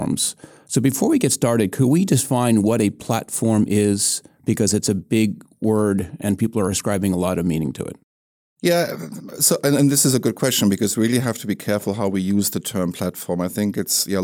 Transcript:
So before we get started, could we define what a platform is because it's a big word and people are ascribing a lot of meaning to it? Yeah, so and, and, this is a good question because we really have to be careful how we use the term platform. I think it's yeah,